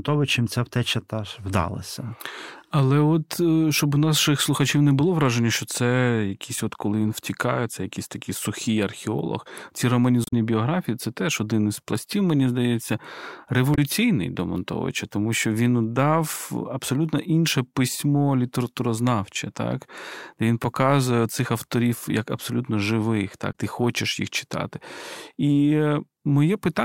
Домонтовичем ця втеча теж вдалася. Але от щоб у наших слухачів не було враження, що це якісь, от коли він втікає, це якийсь такий сухий археолог. Ці романізовані біографії це теж один із пластів, мені здається, революційний до тому що він дав абсолютно інше письмо літературознавче, так? де він показує цих авторів як абсолютно живих, так? ти хочеш їх читати. І е, моє питання